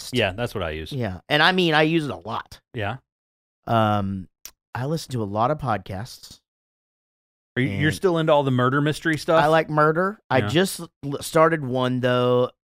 Yeah, that's what I use. Yeah, and I mean, I use it a lot. Yeah. Um, I listen to a lot of podcasts. Are you, are still into all the murder mystery stuff? I like murder. Yeah. I just started one though